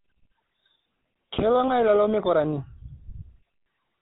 keloongáe lelo mukurani